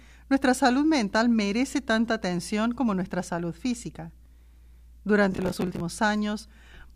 nuestra salud mental merece tanta atención como nuestra salud física. Durante los últimos años,